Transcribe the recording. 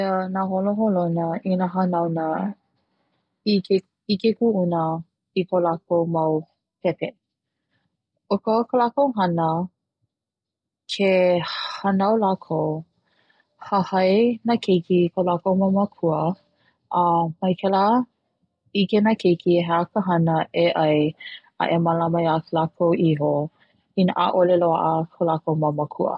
na holoholona i na hanauna i ke ʻike kuʻuna i ko lākou mau pepe ʻokoʻa ke hānau lākou, hahai na keiki